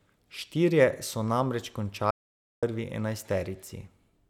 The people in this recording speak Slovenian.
Štirje so namreč končali prvi enajsterici.